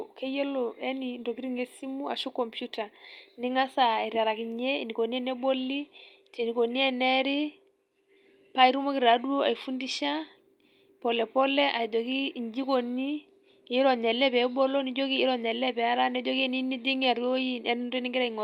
keyiolo yani entokitin' esimu arashu enkomputa. Ning'asa aiterakinyie enikoni eneboli enikoni eneeri, paa itumoki taa duo aifundisha pole pole ajoki eji eikoni niirony' ele pee ebolo niirony' ele peara nijoki eniyieu nijing' atwa ewueji eeta entoki nigira aing'oru